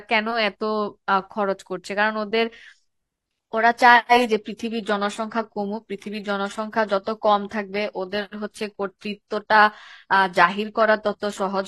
কেন এত আহ, খরচ করছে কারণ ওদের ওরা চায় যে পৃথিবীর জনসংখ্যা কমুক পৃথিবীর জনসংখ্যা যত কম থাকবে ওদের হচ্ছে কর্তৃত্বটা আহ, জাহির করা তত সহজ